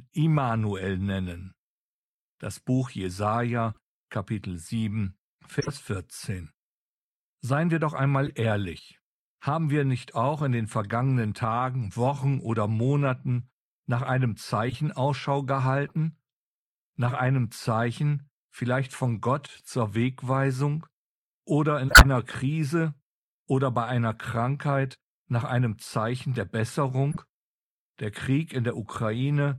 Immanuel nennen das Buch Jesaja, Kapitel 7, Vers 14. Seien wir doch einmal ehrlich. Haben wir nicht auch in den vergangenen Tagen, Wochen oder Monaten nach einem Zeichen Ausschau gehalten? Nach einem Zeichen, vielleicht von Gott zur Wegweisung? Oder in einer Krise oder bei einer Krankheit nach einem Zeichen der Besserung? Der Krieg in der Ukraine